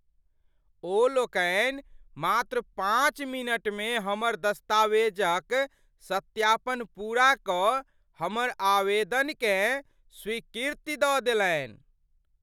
ओ लोकनि मात्र पाँच मिनटमे हमर दस्तावेजक सत्यापन पूरा कऽ हमर आवेदनकेँ स्वीकृति दऽ देलनि!